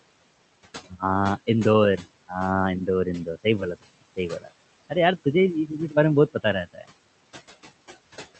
हाँ इंदौर हाँ इंदौर इंदौर सही बोला तूने सही बोला अरे यार तुझे ये चीज़ों के बारे में बहुत पता रहता